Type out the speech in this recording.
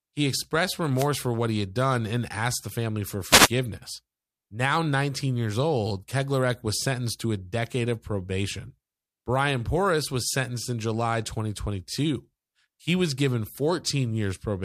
He expressed remorse for what he had done and asked the family for forgiveness. Now 19 years old, Keglerek was sentenced to a decade of probation. Brian Porras was sentenced in July 2022. He was given 14 years